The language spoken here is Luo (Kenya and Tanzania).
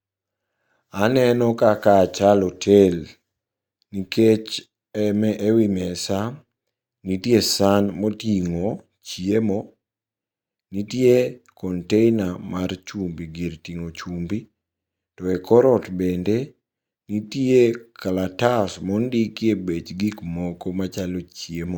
Aneno kakaa chal otel, nikech e wi mesa nitie san moting'o chiemo nitie container mar chumbi gir ting'o chumbi, to e korot bende nitie kalatas mondikie bech gikmoko machalo chiemo.